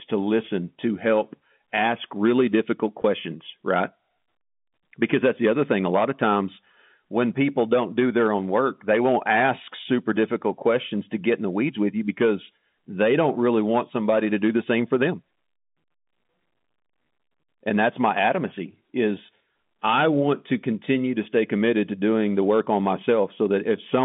to listen, to help, ask really difficult questions, right? Because that's the other thing. A lot of times when people don't do their own work, they won't ask super difficult questions to get in the weeds with you because they don't really want somebody to do the same for them. And that's my adamacy is I want to continue to stay committed to doing the work on myself so that if